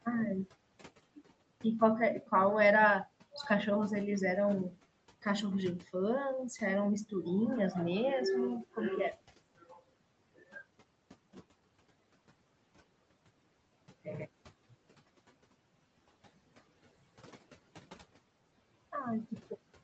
Ah, E qual, que- é, qual era. Os cachorros, eles eram cachorros de infância, eram misturinhas mesmo? Como que era? Ai, que fofo.